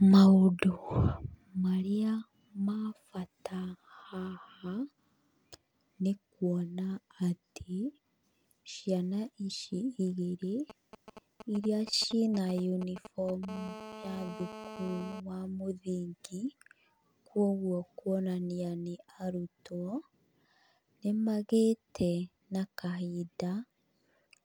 Maũndũ marĩa ma bata haha, nĩ kuona atĩ ciana ici igĩrĩ iria ci na yunibomu ya thukuru wa mũthingi, kuũguo kuonania nĩ arutwo, nĩ magĩte na kahimnda